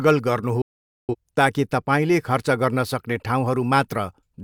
toggle गर्नुहोस् ताकि तपाईँले खर्च गर्न सक्ने ठाउँहरू मात्र